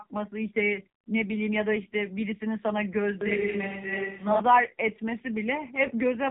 bakması işte ne bileyim ya da işte birisinin sana göz devirmesi, nazar etmesi bile hep göze